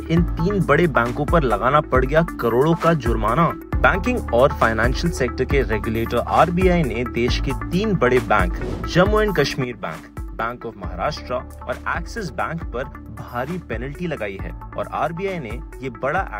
इन तीन बड़े बैंकों पर लगाना पड़ गया करोड़ों का जुर्माना बैंकिंग और फाइनेंशियल सेक्टर के रेगुलेटर आर ने देश के तीन बड़े bank Jammu and Kashmir bank bank of Maharashtra और एक्सिस बैंक पर भारी पेनल्टी लगाई है और आर ने ये बड़ा